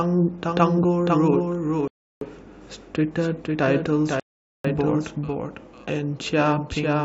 Tang Tagore Road Strata Titles Board and Chia Ping